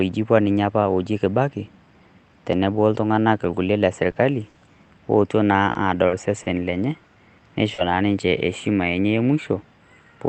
ninye apa oji Kibaki, tenebo oltung'anak kulie lesirkali, otuo naa adol sesen lenye, nisho naa ninche heshima enye emusho,